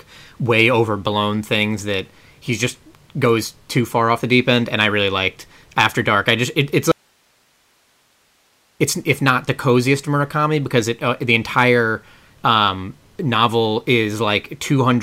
way overblown things that he's just goes too far off the deep end, and I really liked After Dark. I just it, it's It's if not the coziest Murakami because it uh, the entire um, novel is like